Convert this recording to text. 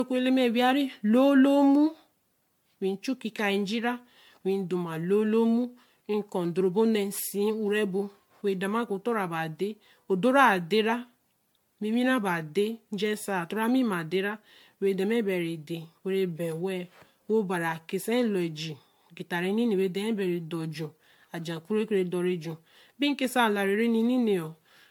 kueleme wia ri looloo mmu. bi mchu kikai njirã nwii mdoma looloo mmunwii nkɔ ndorobonɛ nsii nrɛbo wo damo kuɔ tɔ rã baa de. doraa dera. winwira baa de nja esaa. tora mi mma dera we demee bɛi re de werebɛ wɛɛɛ wo bari akesɛi lɔ jii. geta ri ninini deme bei re dɛ ju ajɛ olurɛ̃ dɔrieju. binkesa rɔ lare nininiɔ